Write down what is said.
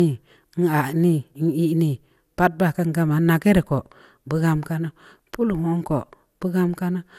nii a nii ii nii pat ba kan gamma na ka re ka buggam ka nuu pulu wan ku buggam kana